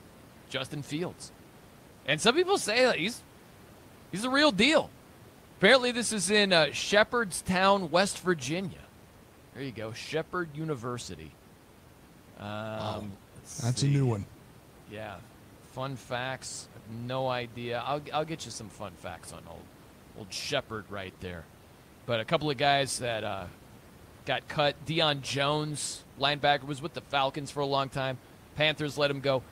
Justin Fields, and some people say that he's he's a real deal. Apparently, this is in uh, Shepherdstown, West Virginia. There you go, Shepherd University. Um, that's see. a new one. Yeah, fun facts. I have no idea. I'll I'll get you some fun facts on old old Shepherd right there. But a couple of guys that uh, got cut. Deion Jones, linebacker, was with the Falcons for a long time. Panthers let him go.